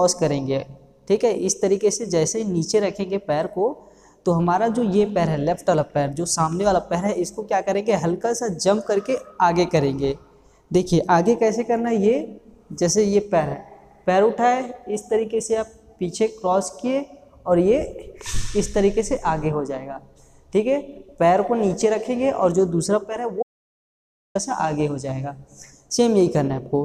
करेंगे ठीक है इस तरीके से जैसे नीचे रखेंगे पैर को तो हमारा जो ये पैर है लेफ्ट वाला पैर जो सामने वाला पैर है इसको क्या करेंगे हल्का सा जंप करके आगे करेंगे देखिए आगे कैसे करना है ये जैसे ये पैर है पैर उठाए इस तरीके से आप पीछे क्रॉस किए और ये इस तरीके से आगे हो जाएगा ठीक है पैर को नीचे रखेंगे और जो दूसरा पैर है वो सा आगे हो जाएगा सेम यही करना है आपको